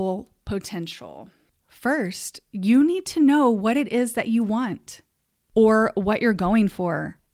full potential. First, you need to know what it is that you want or what you're going for